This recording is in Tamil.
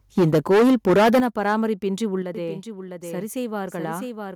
இந்த கோயில் புராதன பராமரிப்பின்றி உள்ளதே. சரி செய்வார்களா?